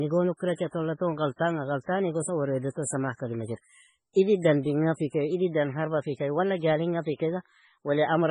gon ukkirecha tala ton galtanga galtan igosa werwea do ton samahka dumikire. Iddi dan dinga kega, iddi dan harba fi kega, wala jalinga fi kega, ولي امر